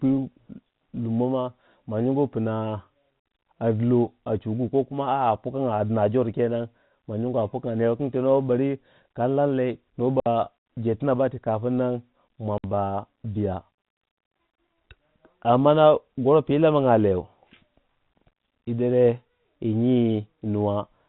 pwi lummo ma nying kin a dillo a chugu ko kuma a a a pukangya a dina jor ma nyinguwai a buka ner wukan tenu wei bare kam lanlai noba jeetina kafun nan mwan ba biya amma na goro pigu lamangya lei yi dere yi nyi nuwa